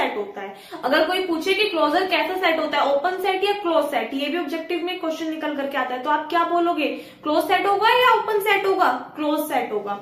set होता है अगर कोई पूछे कि क्लोजर कैसा सेट होता है ओपन सेट या क्लोज सेट ये भी ऑब्जेक्टिव में क्वेश्चन निकल करके आता है तो आप क्या बोलोगे क्लोज सेट होगा या ओपन सेट होगा क्लोज सेट होगा